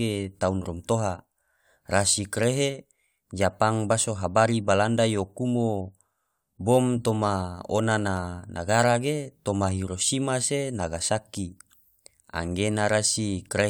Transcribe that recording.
ge tahun romtoha rasi karehe japang baso habari balanda yo kumo bom toma ona na nagara ge toma hirosima se nagasaki anggena, rasi